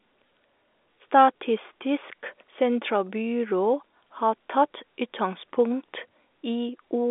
Statistisk sentralbyrå har tatt utgangspunkt i